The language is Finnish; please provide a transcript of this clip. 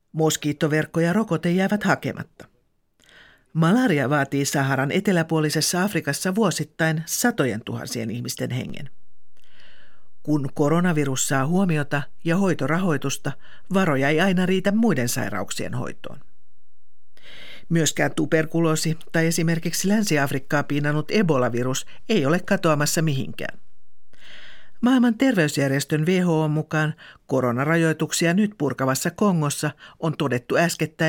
Moskiittoverkko ja rokote jäävät hakematta. Malaria vaatii Saharan eteläpuolisessa Afrikassa vuosittain satojen tuhansien ihmisten hengen. Kun koronavirus saa huomiota ja hoitorahoitusta, varoja ei aina riitä muiden sairauksien hoitoon. Myöskään tuberkuloosi tai esimerkiksi Länsi-Afrikkaa piinannut ebolavirus ei ole katoamassa mihinkään. Maailman terveysjärjestön WHO mukaan koronarajoituksia nyt purkavassa Kongossa on todettu äskettäin